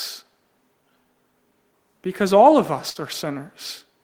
because all of us are sinners.